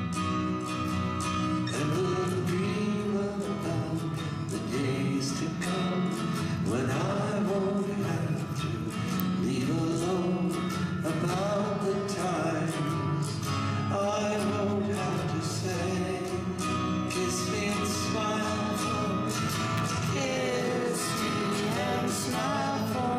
And we'll dream about the days to come When I won't have to